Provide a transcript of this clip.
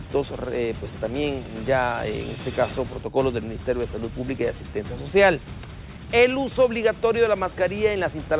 eh, pues también ya en este caso, protocolos del Ministerio de Salud Pública y Asistencia Social. El uso obligatorio de la mascarilla en las